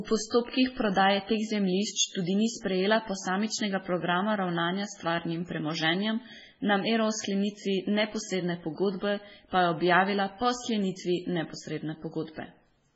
postopkih prodaje teh zemljišč tudi ni sprejela posamičnega programa ravnanja s stvarnim premoženjem, namero o sklenitvi neposredne pogodbe pa je objavila po sklenitvi neposredne pogodbe.